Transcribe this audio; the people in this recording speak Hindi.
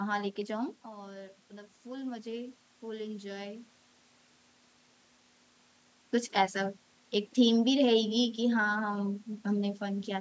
वहां लेके जाऊं और मतलब फुल मजे फुल एंजॉय कुछ ऐसा एक थीम भी रहेगी कि हाँ हम हमने फन किया